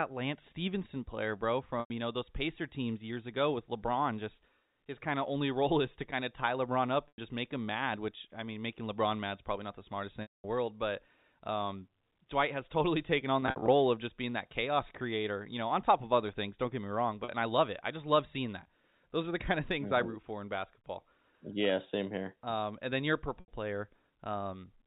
that Lance Stephenson player, bro, from, you know, those Pacer teams years ago with LeBron. Just his kind of only role is to kind of tie LeBron up just make him mad, which, I mean, making LeBron mad is probably not the smartest thing world, but. Um, Dwight has totally taken on that role of just being that chaos creator, you know, on top of other things, don't get me wrong, but and I love it. I just love seeing that. Those are the kind of things I mm-hmm. root for in basketball. Yeah, same here. Um, and then your purple player, um,